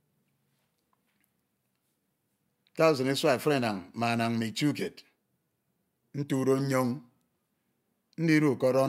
Tosin isua efudenan ma anan ma itiykied, ntudo nyoñ ndidu ke oron.